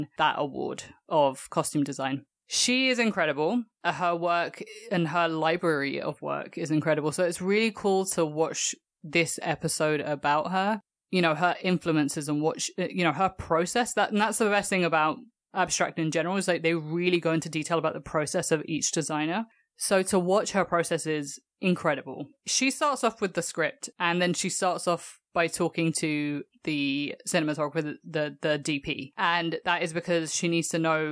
that award of costume design. She is incredible. Uh, her work and her library of work is incredible. So it's really cool to watch this episode about her you know, her influences and what, she, uh, you know, her process that, and that's the best thing about abstract in general is like they really go into detail about the process of each designer. So to watch her process is incredible. She starts off with the script and then she starts off by talking to the cinematographer, the, the, the DP. And that is because she needs to know